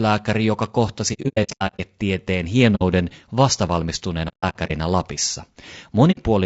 joka kohtasi yleislääketieteen hienouden vastavalmistuneena lääkärinä Lapissa. Monipuolinen